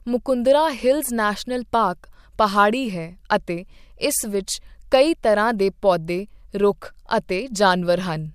Mukundra hills national park ਪਹਾੜੀ ਹੈ ਅਤੇ ਇਸ ਵਿੱਚ ਕਈ ਤਰ੍ਹਾਂ ਦੇ ਪੌਦੇ, ਰੁੱਖ ਅਤੇ ਜਾਨਵਰ ਹਨ।